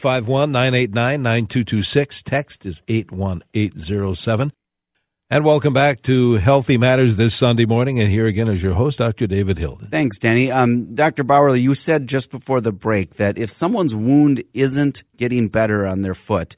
651 989 9226. Text is 81807. And welcome back to Healthy Matters this Sunday morning. And here again is your host, Dr. David Hilden. Thanks, Danny. Um, Dr. Bowerly, you said just before the break that if someone's wound isn't getting better on their foot